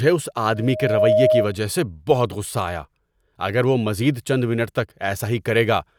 اس آدمی کے رویے کی وجہ سے بہت غصہ آیا۔ اگر وہ مزید چند منٹ تک ایسا ہی کرے گا